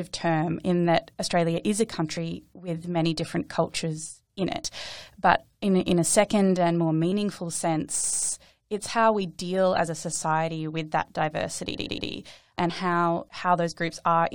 term in that Australia is a country with many different cultures in it. But in, in a second and more meaningful sense, it's how we deal as a society with that diversity and how, how those groups are